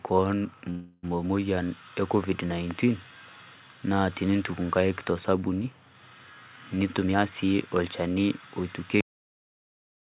koon momoyian e COVID-19 naa tiniituk nkaiki to sabuni niitumia si olchani o tukeki